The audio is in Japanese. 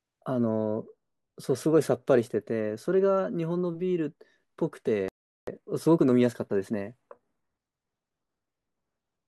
あの、そう、すごいさっぱりしてて、それが日本のビールっぽくて、すごく飲みやすかったですね。